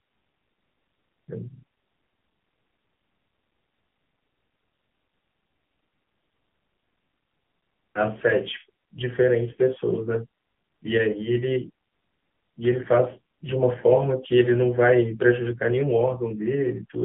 as sete diferentes pessoas, né? E aí ele e ele faz de uma forma que ele não vai prejudicar nenhum órgão dele, e tudo.